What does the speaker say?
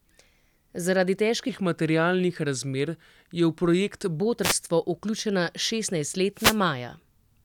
Zaradi težkih materialnih razmer je v projekt Botrstvo vključena šestnajstletna Maja.